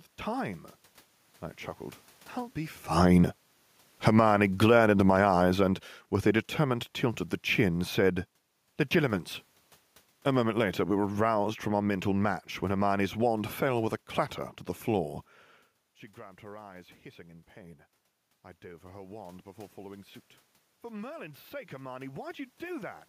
with time. I chuckled. I'll be fine. Hermione glared into my eyes and, with a determined tilt of the chin, said, Legilimens. A moment later, we were roused from our mental match when Hermione's wand fell with a clatter to the floor. She grabbed her eyes, hissing in pain. I dove for her wand before following suit. For Merlin's sake, Hermione, why'd you do that?